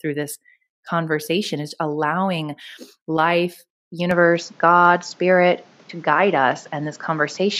through this conversation is allowing life, universe, God, spirit to guide us and this conversation.